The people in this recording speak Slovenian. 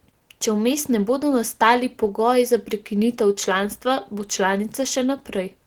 Če vmes ne bodo nastali pogoji za prekinitev članstva, bo članica še naprej.